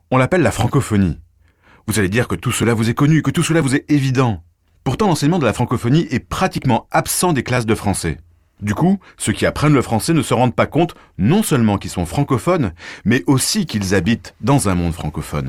on l'appelle la francophonie. Vous allez dire que tout cela vous est connu, que tout cela vous est évident. Pourtant, l'enseignement de la francophonie est pratiquement absent des classes de français. Du coup, ceux qui apprennent le français ne se rendent pas compte non seulement qu'ils sont francophones, mais aussi qu'ils habitent dans un monde francophone.